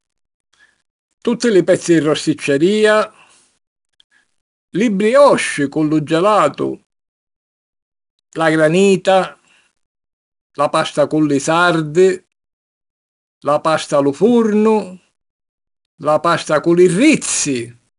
tutti li pezzi di rosticcerìa, li briosci cu lu gelatu, la granita, la pasta cu li sardi, la pasta a lu furnu, la pasta cu li rizzi,